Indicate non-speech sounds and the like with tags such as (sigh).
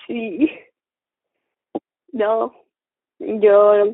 Sí, (laughs) no, yo lo